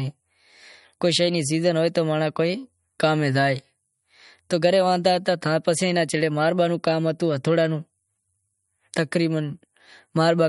تو ماں رے